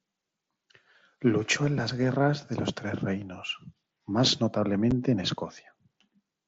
Luchó en las guerras de los Tres Reinos, más notablemente en Escocia.